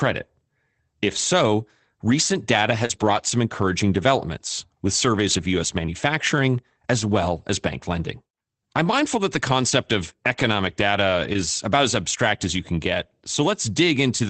credit. If so, recent data has brought some encouraging developments with surveys of U.S. manufacturing as well as bank lending. I'm mindful that the concept of economic data is about as abstract as you can get, so let's dig into